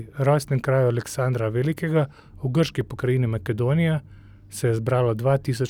rojstnem kraju Aleksandra Velikega v grški pokrajini Makedonija, se je zbralo dva tisoč